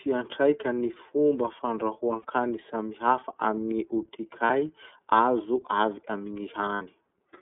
fiantraikan'ny fomba fandrahoa hany isankarazany amin'ny otrikay azo avy amin'ny hany?